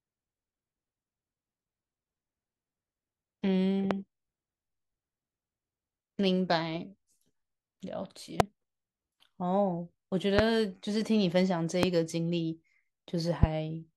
嗯，明白，了解。哦，我觉得就是听你分享这一个经历，就是还